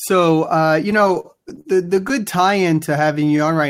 So, uh, you know, the the good tie-in to having you on right